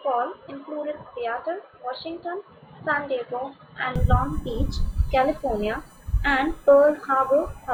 included Seattle, Washington; San Diego and Long Beach, California; and Pearl Harbor,